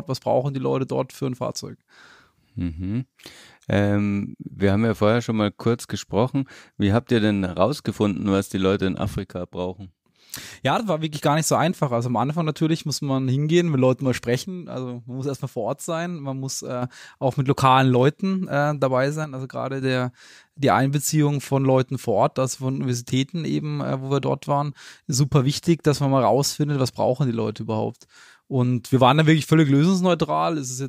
was brauchen die Leute dort für ein Fahrzeug. Mhm. Ähm, wir haben ja vorher schon mal kurz gesprochen. Wie habt ihr denn herausgefunden, was die Leute in Afrika brauchen? Ja, das war wirklich gar nicht so einfach. Also am Anfang natürlich muss man hingehen, mit Leuten mal sprechen. Also man muss erstmal vor Ort sein, man muss äh, auch mit lokalen Leuten äh, dabei sein. Also gerade der die Einbeziehung von Leuten vor Ort, das von Universitäten eben, äh, wo wir dort waren, super wichtig, dass man mal rausfindet, was brauchen die Leute überhaupt. Und wir waren dann wirklich völlig lösungsneutral. Ist es